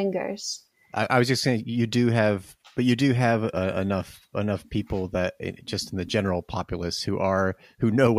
lingers i, I was just saying you do have but you do have uh, enough enough people that eh, just in the general populace who are who know